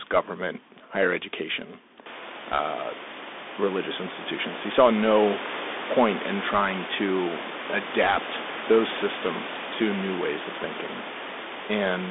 government, higher education, uh, religious institutions. He saw no point in trying to adapt those systems to new ways of thinking. And